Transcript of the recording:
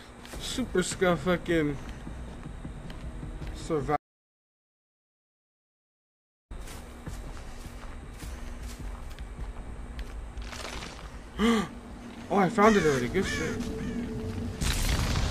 Super Scuff fucking Survivor oh, I found it already. Good shit.